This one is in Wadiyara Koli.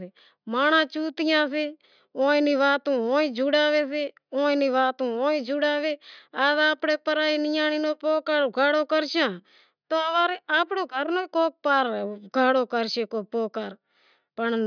سے مانڑوں چوتیا سے او واتوں جوڑاویں سی اووں آز آپڑے نیانڑی نو پڑ اگھاڑو کرشاں تو ہوارے آنپڑے گھر نو